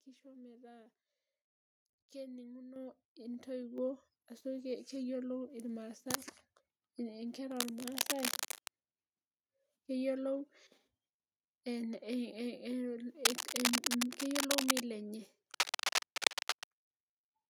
kisho metaa, keninguno intoiwuo .keyiolo irmaasae inkera oormaasae. keyiolou Mila enye.